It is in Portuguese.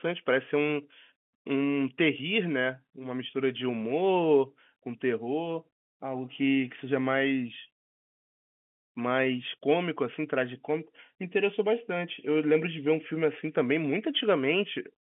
Parece ser um, um terrir, né? Uma mistura de humor com terror, algo que, que seja mais, mais cômico, assim, tragicômico. Me interessou bastante. Eu lembro de ver um filme assim também, muito antigamente,